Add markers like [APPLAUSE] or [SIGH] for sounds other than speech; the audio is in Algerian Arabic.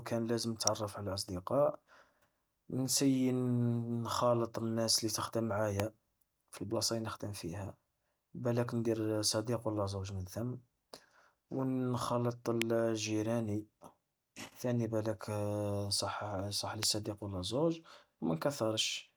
لازم نتعرف على أصدقاء. ننسيي [HESITATION] نخالط الناس اللي تخدم معايا في البلاصا اللي نخدم فيها. بالاك ندير صديق ولا زوج من ثم، ونخالط [HESITATION] الجيراني، ثاني بالاك [HESITATION] يصح-يصحلي صديق ولا زوج، ومانكثرش،